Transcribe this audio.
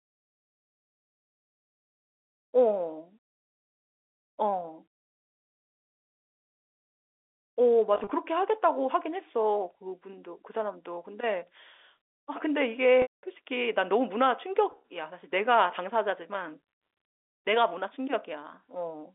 어, 어. 어, 맞아. 그렇게 하겠다고 하긴 했어. 그분도, 그 사람도. 근데, 아, 근데 이게 솔직히 난 너무 문화 충격이야. 사실 내가 당사자지만. 내가 문화 충격이야. 어,